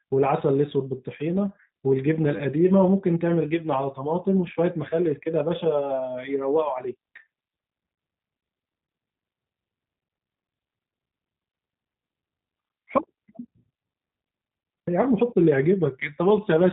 والعسل الاسود بالطحينه والجبنه القديمه وممكن تعمل جبنه على طماطم وشويه مخلل كده يا باشا يروقوا عليه حط يا عم حط اللي يعجبك انت بص يا